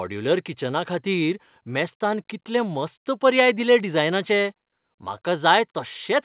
Modular किचनाखातीर मेस्तान कितले मस्त पर्याय दिले डिझायनाचे. म्हाका जाय तश्शेच